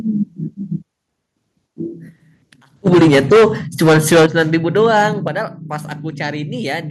Aku belinya tuh cuma sembilan puluh sembilan ribu doang. Padahal pas aku cari ini ya